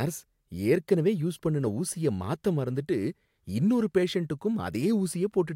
nurse ஏற்கனவே use பண்ணுன ஊசிய மாத்த மறந்துட்டு இன்னொரு பேஷண்ட்டுக்கும் அதே ஊசிய